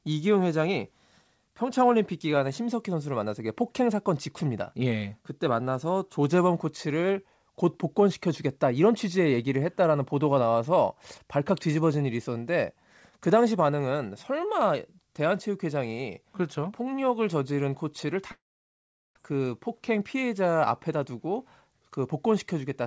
이기흥 회장이 평창올림픽 기간에 심석희 선수를 만나서 폭행 사건 직후입니다. 예. 그때 만나서 조재범 코치를 곧 복권시켜 주겠다 이런 취지의 얘기를 했다라는 보도가 나와서 발칵 뒤집어진 일이 있었는데 그 당시 반응은 설마 대한체육회장이 그렇죠. 폭력을 저지른 코치를 그 폭행 피해자 앞에다 두고 그 복권시켜 주겠다